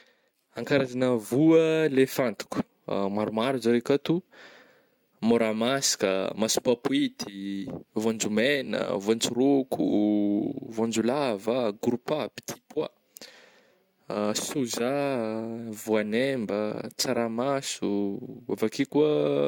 An karazagna voa le fantako maromaro zare ankato môramasaka, masopapoety, voanjo maigna, voanjorôko, voanjolava ah, grôpa, pitipois, sôja, voagnemba, tsaramasô, avy akeo koa